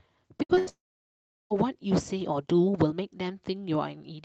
because what you say or do will make them think you're an idiot